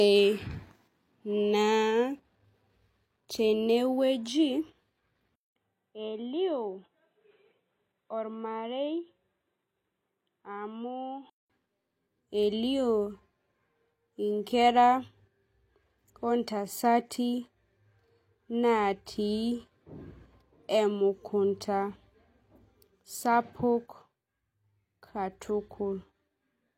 naa tenewueji elio ormarei amu elio inkera ontasati natii emukunta sapuk katukul